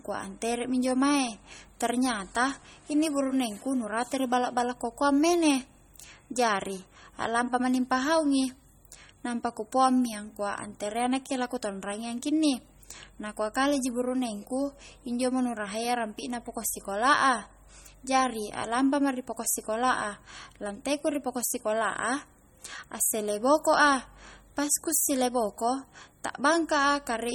angkua natere mi injo mae, ternyata inni burukneng ku nu rate ri balla-balla kokoa ammene, jari aklampa ma inni ampahaung i nampa ku paoang mi angkua ntere a nakke la ku tonrangiang ki inni nakua kale ji burukneng ku injo mo nu raha iya rampina poko' sikola' a jari a'lampa ma ri poko' sikola a, lanteku ri poko' sikola' a, assaile boko a, pas ku saile boko ta'bangka a ka rie